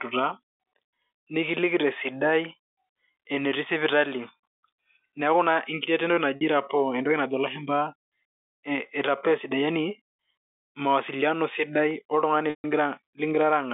autaa nikiliki tesidai enetiii sipitali neeku naa icreata entoki naji rapo entoki najo lashumba rapo sidai yaani mawasiliano sidai oltung'ani ligirara